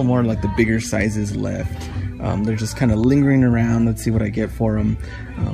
of more like the bigger sizes left. Um, they're just kind of lingering around. Let's see what I get for them. Um,